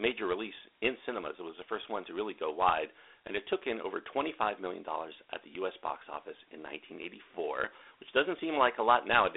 major release in cinemas. It was the first one to really go wide, and it took in over $25 million at the US box office in 1984, which doesn't seem like a lot